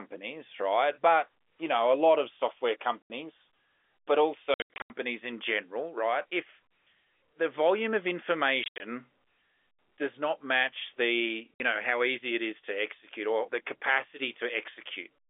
companies, right? But, you know, a lot of software companies, but also companies in general, right? If the volume of information does not match the, you know, how easy it is to execute or the capacity to execute.